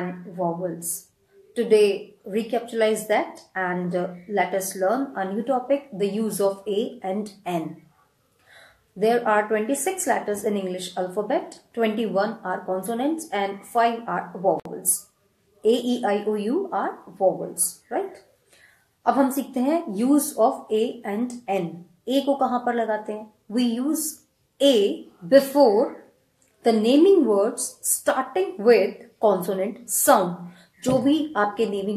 and vowels. Today recapitulate that and uh, let us learn a new topic the use of A and N. There are 26 letters in English alphabet, 21 are consonants and 5 are vowels. A, E, I, O, U are vowels, right? अब हम सीखते हैं use of ए ए को कहाँ पर लगाते हैं we use a before the naming words starting with consonant sound जो भी आपके नेमिंग